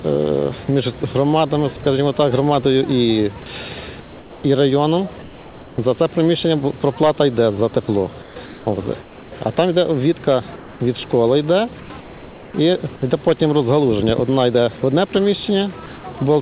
між громадами, скажімо так, громадою і, і районом. За це приміщення проплата йде за тепло. А там йде відка від школи йде і йде потім розгалуження. Одна йде в одне приміщення,